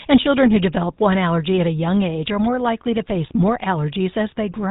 And children who develop one allergy at a young age are more likely to face more allergies as they